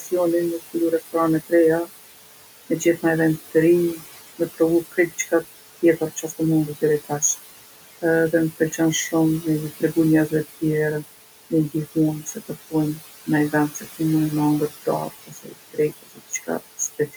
pasioni me zbulu restorane t'reja, me gjetë naj vend t'ri, me provu krejt diçka tjetër qa s'kom hongër deri tash. Edhe m'pëlqen shumë me i tregu njerzve tjerë, me i ndihmu nëse kërkojnë naj vend se ku mujin me hongër darkë ose drekë ose diçka